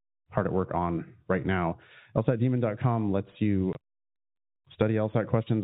hard at work on right now. lsatdemon.com lets you study LSAT questions